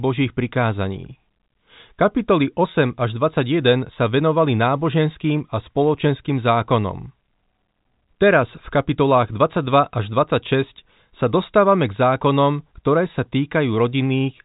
božích prikázaní. Kapitoly 8 až 21 sa venovali náboženským a spoločenským zákonom. Teraz v kapitolách 22 až 26 sa dostávame k zákonom, ktoré sa týkajú rodinných